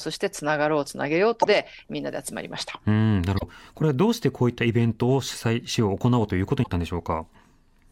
そしてつながろう、つなげようとで、みんなで集まりました。うん、なるど。これはどうしてこういったイベントを主催しよう、行おうということったんでしょうか